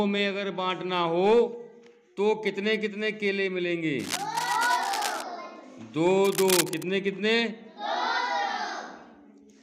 में अगर बांटना हो तो कितने कितने केले मिलेंगे दो दो कितने कितने